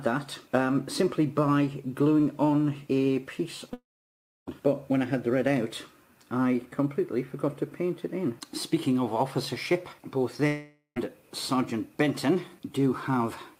that um, simply by gluing on a piece but when I had the red out I completely forgot to paint it in. Speaking of officership, both them and Sergeant Benton do have